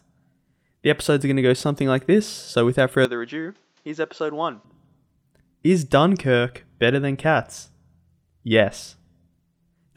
The episodes are going to go something like this, so without further ado, here's episode 1. Is Dunkirk better than Cats? Yes.